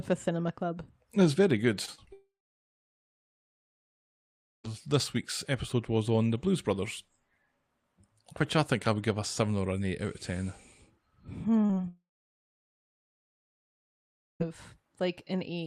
Cinema Club. It's very good. The, this week's episode was on the Blues Brothers, which I think I would give a 7 or an 8 out of 10. Hmm. give like an 8